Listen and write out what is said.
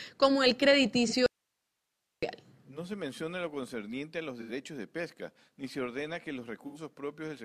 como el crediticio social. No se menciona lo concerniente a los derechos de pesca, ni se ordena que los recursos propios del